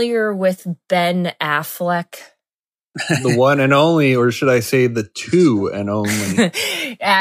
with Ben Affleck? the one and only, or should I say the two and only?